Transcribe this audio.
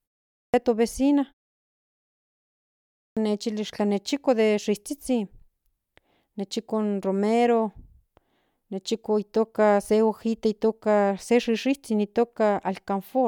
se to vecino onichili tlachiko de shizuizhin nochi kon romero se itoka se suisuizhin itoka alkanfor